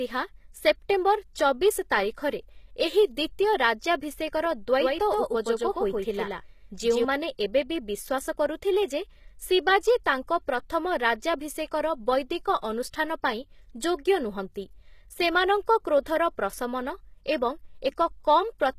ମସିହା ସେପ୍ଟେମ୍ବର୍‌ ଚବିଶ ତାରିଖରେ ଏହି ଦ୍ୱିତୀୟ ରାଜ୍ୟାଭିଷେକର ଦ୍ୱୈତ ଉପଯୋଗ ହୋଇଥିଲା, ଯେଉଁମାନେ ଏବେବି ବିଶ୍ୱାସ କରୁଥିଲେ ଯେ ଶିବାଜୀ ତାଙ୍କ ପ୍ରଥମ ରାଜ୍ୟାଭିଷେକର ବୈଦିକ ଅନୁଷ୍ଠାନ ପାଇଁ ଯୋଗ୍ୟ ନୁହଁନ୍ତି, ସେମାନଙ୍କ କ୍ରୋଧର ପ୍ରଶମନ ଏବଂ ଏକ କମ୍